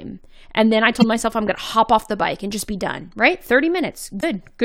And then I told myself I'm going to hop off the bike and just be done, right? 30 minutes. Good. Good